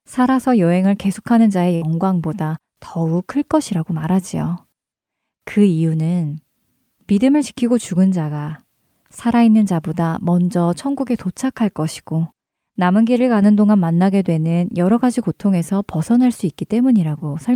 살아서 여행을 계속하는 자의 영광보다 더욱 클 것이라고 말하지요. 그 이유는 믿음을 지키고 죽은 자가 살아있는 자보다 먼저 천국에 도착할 것이고 남은 길을 가는 동안 만나게 되는 여러 가지 고통에서 벗어날 수 있기 때문이라고